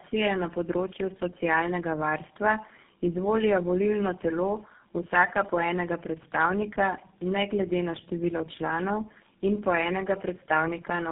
na področju socialnega varstva izvolijo v volilno telo vsaka po enega predstavnika ne glede na število članov in po enega predstavnika na